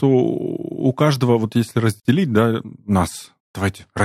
у каждого, вот если разделить, да, нас, давайте